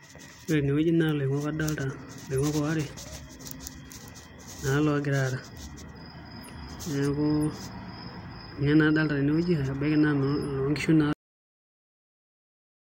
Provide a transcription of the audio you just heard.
Ore tenewueji naa iloingo'k adolita iloingo'k aare naa loogira aara neeku ninye naa adolta tenewueji neeku naa iloonkishu naa